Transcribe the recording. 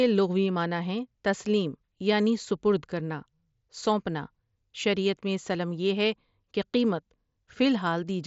لغوی معنے ہیں تسلیم یعنی سپردکرنا، سونپنا شریعت میں سلم یہ ہے کہ قیمت فی الحال دی